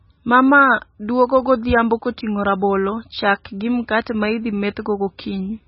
Mama dugo godhiambo koting'o rabolo, chak gi mkate ma idhi meth go gokinyi